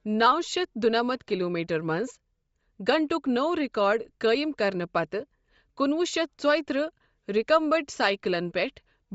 نَوشتھ دُنمتھ کلوٗمیٹر منٛز گھنٹُک نوٚو ریکارڈ قٲیِم کرنہٕ پتہٕ کُنوُہ شتھ ژۄیتٕرہ منٛز رکمبنٹ سائیکلَن پٮ۪ٹھ